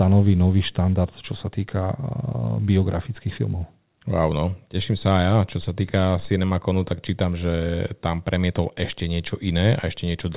stanoví nový štandard, čo sa týka biografických filmov. Wow, no. Teším sa aj ja. Čo sa týka CinemaConu, tak čítam, že tam premietol ešte niečo iné a ešte niečo